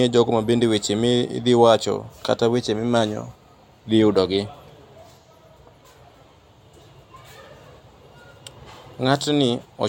jogo ma bende weche ma idhi wacho, kata weche ma idhi manyo dhi yudogi. Ng'atni